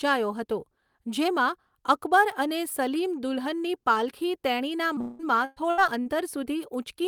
યોજાયો હતો, જેમાં અકબર અને સલીમ દુલ્હનની પાલખી તેણીના માનમાં થોડા અંતર સુધી ઊંચકીને